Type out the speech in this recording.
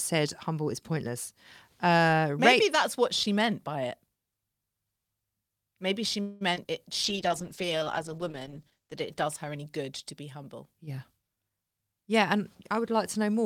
said humble is pointless. Uh, Maybe Ra- that's what she meant by it. Maybe she meant it, she doesn't feel as a woman that it does her any good to be humble. Yeah. Yeah, and I would like to know